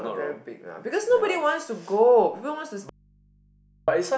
not very big lah because nobody wants to go people wants to stay